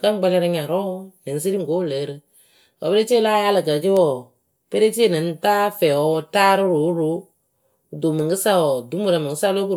kǝ ŋ kpɛlɩ rɨ nayrʊ nɨŋ siri ŋ ko wɨlɨrɨ. wǝ perecee la ayaalɨ ke wɔɔ perecee nɨŋ taa fɛɛwǝ wɨ taarɨ rooroo kɨto mɨŋkɨsa wɔɔ dumurǝ mɨŋkɨsa olokoro